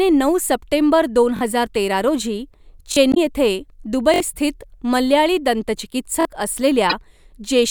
नऊ सप्टेंबर दोन हजार तेरा रोजी चेन्नई येथे दुबईस्थित मल्याळी दंतचिकित्सक असलेल्या